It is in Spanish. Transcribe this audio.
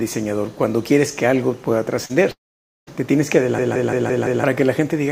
diseñador, cuando quieres que algo pueda trascender. Te tienes que adelantar para que la gente diga,